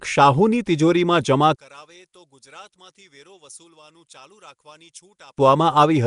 શાહુની તિજોરીમાં જમા કરાવે તો ગુજરાતમાંથી વેરો વસૂલવાનું ચાલુ રાખવાની છૂટ આપવામાં આવી